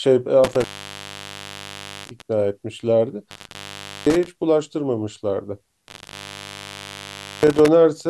Şey e, ikna etmişlerdi. hiç bulaştırmamışlardı. dönerse